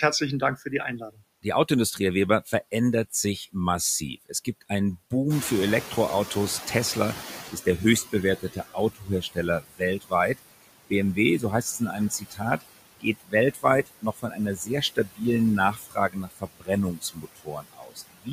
herzlichen Dank für die Einladung. Die Autoindustrie, Herr Weber, verändert sich massiv. Es gibt einen Boom für Elektroautos. Tesla ist der höchstbewertete Autohersteller weltweit. BMW, so heißt es in einem Zitat, geht weltweit noch von einer sehr stabilen Nachfrage nach Verbrennungsmotoren aus. Wie